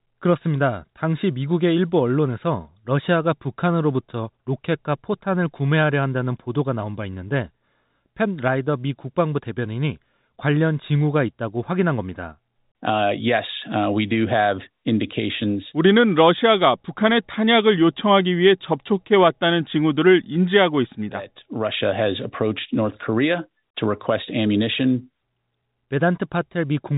그렇습니다. 당시 미국의 일부 언론에서 러시아가 북한으로부터 로켓과 포탄을 구매하려 한다는 보도가 나온 바 있는데 펜 라이더 미 국방부 대변인이 관련 징후가 있다고 확인한 겁니다. Uh, yes, uh, we do have indications. 우리는 러시아가 북한의 탄약을 요청하기 위해 접촉해 왔다는 징후들을 인지하고 있습니다. t Russia has approached North Korea to request ammunition. 베단트 파텔 미